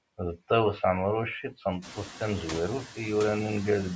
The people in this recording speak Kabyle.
D Ṭawes Ɛemruc i tameṭṭut tamezwarut yuran ungal deg